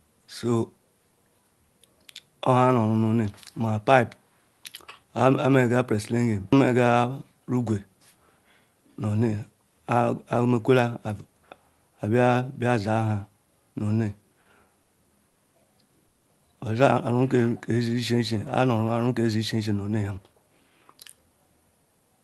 so nha bu nha anuru ma pipe ameya pepsling ing amega rukibe nu ome a amekwe lan abla ba saanya nu onne oza eru ke zi eche eche, ame eru eru kezi eche eche nu onne ham.